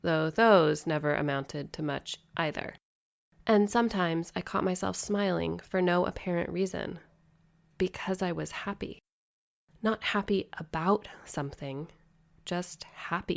though those never amounted to much either. And sometimes I caught myself smiling for no apparent reason because I was happy not happy about something, just happy.